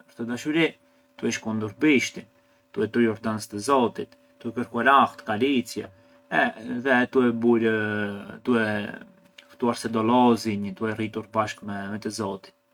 këtë dashuri tue shkundur bishtin, tue tujur dancë të zotit tue kërkuar ahtëaa, karicje, edhe tue burë tue ftuar se do lozënj, se do rrinjë bashkë me të zotin.